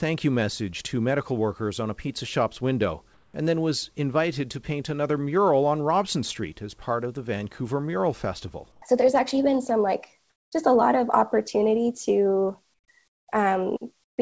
thank you message to medical workers on a pizza shop's window, and then was invited to paint another mural on Robson Street as part of the Vancouver Mural Festival. So there's actually been some, like, just a lot of opportunity to um,